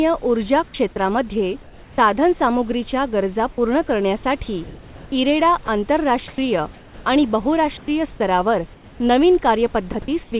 ऊर्जा क्षेत्रामध्ये साधन सामुग्रीच्या गरजा पूर्ण करण्यासाठी इरेडा आंतरराष्ट्रीय आणि बहुराष्ट्रीय स्तरावर नवीन कार्यपद्धती